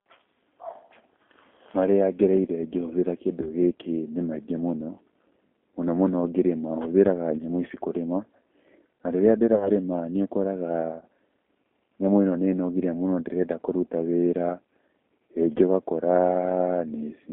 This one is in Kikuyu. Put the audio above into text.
Marĩa ngereire ngĩhũthĩra kĩndũ gĩkĩ nĩ maingĩ mũno, mũno mũno ngĩrĩma, hũthĩraga nyamũ ici kũrĩma, na rĩrĩa ndĩrarĩma nĩ ũkoraga nyamũ ĩno nĩ ĩnogire mũno ndĩrenda kũruta wĩra, rĩngĩ ũgakora nĩ